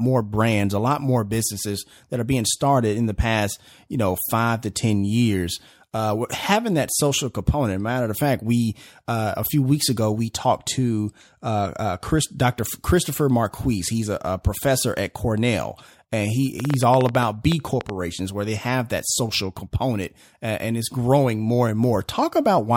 more brands a lot more businesses that are being started in the past you know five to ten years uh, having that social component. Matter of fact, we uh, a few weeks ago we talked to uh, uh Chris, Dr. Christopher Marquis. He's a, a professor at Cornell, and he he's all about B corporations where they have that social component uh, and it's growing more and more. Talk about why